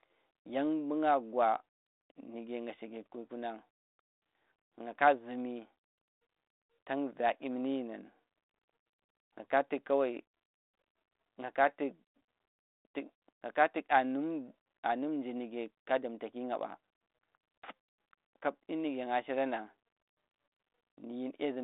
yem mbu nga gwa nuge nga shigaki ku nang nga zumi tang za dyim ni nang ngaka tuk kawai, nga ka tuk, tuk ngaka tuk a num a num nje nuge ka damtaki nga ɓa kap dyi nuge nga shiran na nu yin dye